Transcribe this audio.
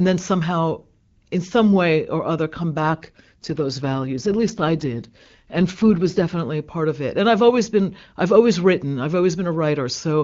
then somehow, in some way or other, come back to those values. At least I did. And food was definitely a part of it. And I've always been, I've always written, I've always been a writer. So